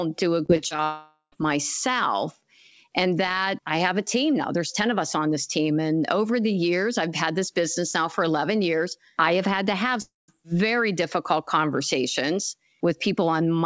do a good job myself. And that I have a team now. There's 10 of us on this team. And over the years, I've had this business now for 11 years. I have had to have very difficult conversations with people on